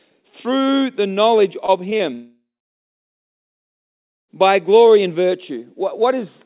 Through the knowledge of Him by glory and virtue. What, what is